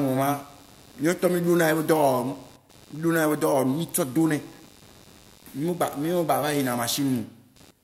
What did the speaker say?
me má, míawo ŋutɔ mí ɖona yebe dɔwɔnu. Mí ɖo na yebe dɔwɔnu, mí tsɔ do nɛ. Mi me gba- mi me gba va yina machine me oo.